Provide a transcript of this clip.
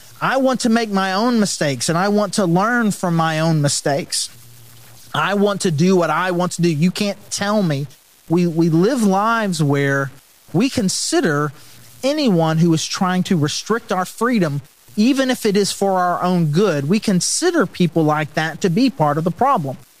I want to make my own mistakes and I want to learn from my own mistakes. I want to do what I want to do. You can't tell me we we live lives where we consider anyone who is trying to restrict our freedom even if it is for our own good we consider people like that to be part of the problem